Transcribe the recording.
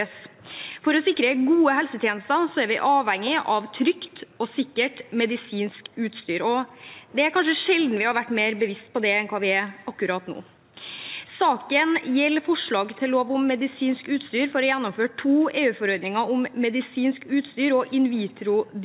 For å sikre gode helsetjenester så er vi avhengig av trygt og sikkert medisinsk utstyr. og Det er kanskje sjelden vi har vært mer bevisst på det enn hva vi er akkurat nå. Saken gjelder forslag til lov om medisinsk utstyr for å gjennomføre to EU-forordninger om medisinsk utstyr og in